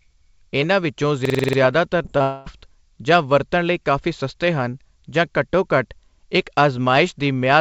ਇਨ੍ਹਾਂ ਵਿੱਚੋਂ ਜ਼ਿਆਦਾਤਰ ਤਾਂ ਮੁਫ਼ਤ ਜਾਂ ਵਰਤਣ ਲਈ ਕਾਫ਼ੀ ਸਸਤੇ ਹਨ ਜਾਂ ਘੱਟੋ ਘੱਟ ਇੱਕ ਅਜ਼ਮਾਇਸ਼ ਦੀ ਮਿਆਦ